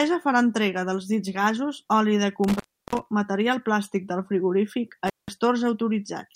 farà entrega dels dits gasos, oli del material plàstic del frigorífic gestors autoritzats.